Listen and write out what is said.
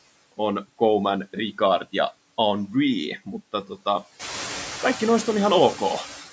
on Kouman Ricard ja Henri, mutta tota, kaikki noista on ihan ok.